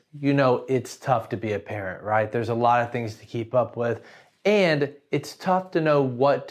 you know it's tough to be a parent, right? There's a lot of things to keep up with, and it's tough to know what